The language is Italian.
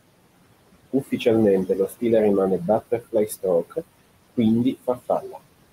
Ufficialmente lo stile rimane "butterfly stroke", quindi farfalla.